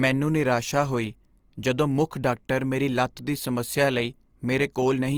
ਮੈਨੂੰ ਨਿਰਾਸ਼ਾ ਹੋਈ ਜਦੋਂ ਮੁੱਖ ਡਾਕਟਰ ਮੇਰੀ ਲੱਤ ਦੀ ਸਮੱਸਿਆ ਲਈ ਮੇਰੇ ਕੋਲ ਨਹੀਂ